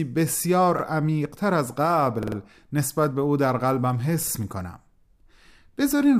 بسیار عمیقتر از قبل نسبت به او در قلبم حس می کنم بذارین